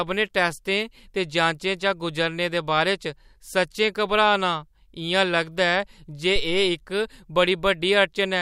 सभनें टैस्टें ते जांचें चा गुजरने दे बारे च सच्चैं घबरा ना आं। इʼयां लगदा ऐ जे एह् इक बड़ी बड्डी अड़चन ऐ